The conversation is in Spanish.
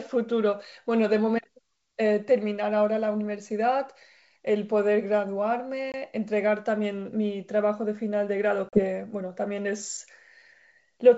futuro. Bueno, de momento eh, terminar ahora la universidad, el poder graduarme, entregar también mi trabajo de final de grado, que bueno, también es, lo